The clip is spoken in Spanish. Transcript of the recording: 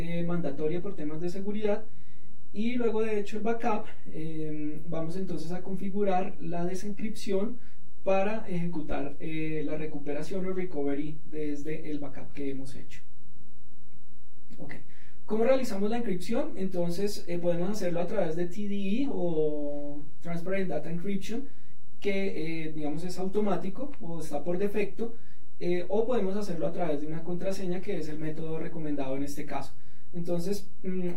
eh, mandatoria por temas de seguridad. Y luego de hecho el backup, em, vamos entonces a configurar la desencripción para ejecutar eh, la recuperación o recovery desde el backup que hemos hecho. Okay. ¿Cómo realizamos la encripción? Entonces eh, podemos hacerlo a través de TDE o Transparent Data Encryption, que eh, digamos es automático o está por defecto, eh, o podemos hacerlo a través de una contraseña, que es el método recomendado en este caso. Entonces, mm,